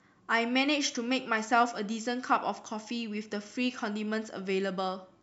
I managed to make myself a decent cup of coffee with the free condiments available